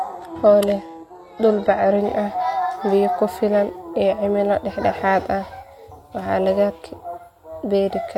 oo leh dul bocorin ah biyo kufilan iyo cimilo daxdaxaad ah waxaa lagubeeri